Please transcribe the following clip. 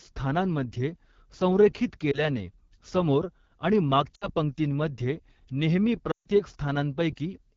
स्थानांमध्ये संरेखित केल्याने, समोर आणि मागच्या पंक्तींमध्ये नेहमी प्रत्येक स्थानांपैकी